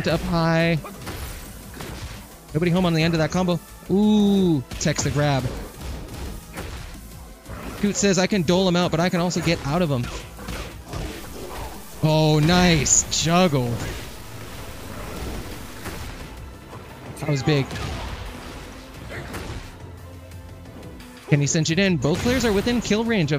up high. Nobody home on the end of that combo. Ooh, techs the grab. Coot says, I can dole him out, but I can also get out of him. Oh, nice. Juggle. That was big. Can he send it in? Both players are within kill range of,